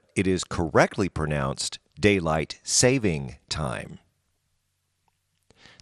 it is correctly pronounced daylight saving time.